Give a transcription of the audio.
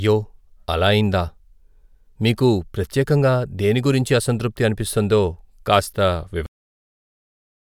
అయ్యో అలా అయిందా. మీకు ప్రత్యేకంగా దేని గురించి అసంతృప్తి అనిపిస్తోందో కాస్త